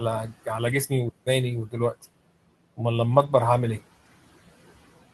على على جسمي واسناني ودلوقتي امال لما اكبر هعمل ايه